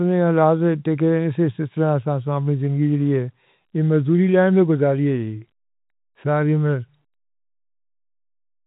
حالات ٹکے ایسے ایسے طرح اساں اپݨی زندگی جو دی ہے۔ اے مزدوری لائن وچ گزاری ہے ای۔ ساری عمر،